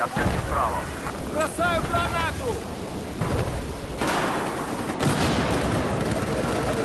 открыть вправо. Бросаю гранату!